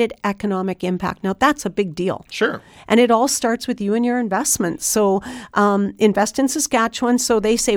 economic impact. Now, that's a big deal. Sure. And it all starts with you and your investments. So, um, invest in Saskatchewan. So, they say